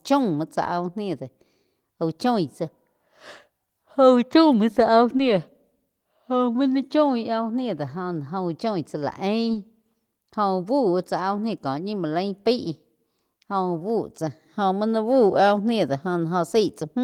chaum muo tsá áh úh ni do úh choin tsá jo úh chaum múo tsá áh úh ni jo muo ni choi áh úh ni do joh úh choin tsá lá ein jóh úh buh tsá úh níh có ñi muo lain pai jóh úh bú tsá jó múo ni bu áh úh ni do jó zaí tsá